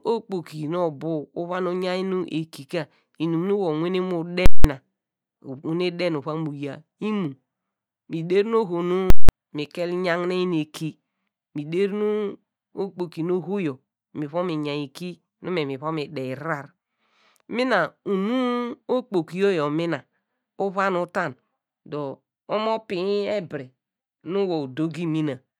okpoki nu obuw uva yanyi nu eki ka lnum nu nor uiwane mu de mina, uwane de uva mu yin imo, mi derim nu oho nu nu kel yangnen eki, mi derin okpoki nu oho yor miva mi yanyi eki nu me miva mi de ahrar, mina lnu okpoki yor mina uva nu uta dor omo- pinyi ebire nu wor udogi mina,